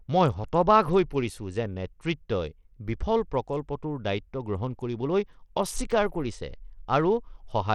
মই হতবাক হৈ পৰিছো যে নেতৃত্বই বিফল প্ৰকল্পটোৰ দায়িত্ব গ্ৰহণ কৰিবলৈ অস্বীকাৰ কৰিছে আৰু সহায়ৰ